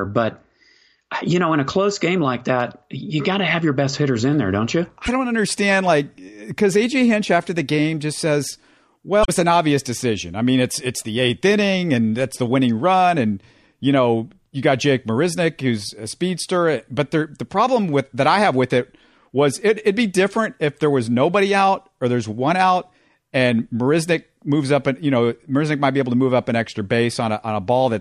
But, you know, in a close game like that, you got to have your best hitters in there, don't you? I don't understand. Like, because AJ Hinch after the game just says, well, it was an obvious decision. I mean, it's it's the eighth inning, and that's the winning run, and you know you got Jake Marisnick, who's a speedster, but the the problem with that I have with it was it, it'd be different if there was nobody out or there's one out and Marisnick moves up and you know Marisnick might be able to move up an extra base on a on a ball that's